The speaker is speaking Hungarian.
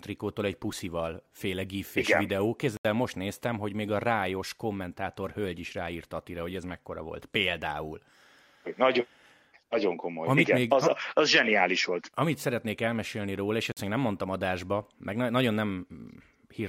trikótól egy puszival féle gif és Igen. videó. Képzeld el, most néztem, hogy még a rájos kommentátor hölgy is ráírta Attira, hogy ez mekkora volt. Például. Nagyon nagyon komoly. Amit igen, még, az, az zseniális volt. Amit szeretnék elmesélni róla, és ezt még nem mondtam adásba, meg na- nagyon nem